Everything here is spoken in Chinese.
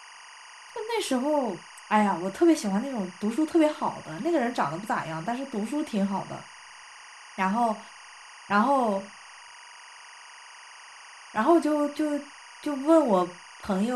就那时候，哎呀，我特别喜欢那种读书特别好的，那个人长得不咋样，但是读书挺好的。然后，然后，然后就就就问我朋友，